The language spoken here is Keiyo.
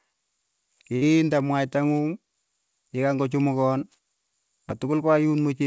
iindei mwaita ng'ung, ikany kochumukoon, yatukul kokaiuun